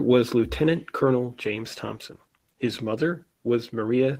was Lieutenant Colonel James Thompson, his mother was Maria